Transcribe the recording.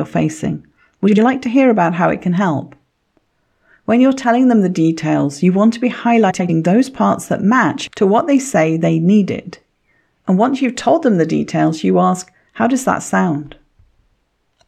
facing. Would you like to hear about how it can help? When you're telling them the details, you want to be highlighting those parts that match to what they say they needed. And once you've told them the details, you ask, How does that sound?